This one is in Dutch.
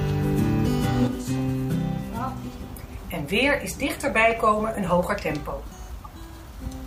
En weer is dichterbij komen een hoger tempo.